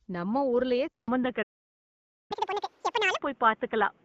நம்ம ஊர்லயே சம்பந்தம் கிடைச்சுது பொண்ணுக்கு. எப்பனாலும் போய் பாத்துக்கலாம்.